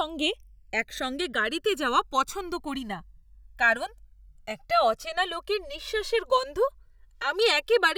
সঙ্গে একসঙ্গে গাড়িতে যাওয়া পছন্দ করিনা কারণ একটা অচেনা লোকের নিঃশ্বাসের গন্ধ আমি একেবারে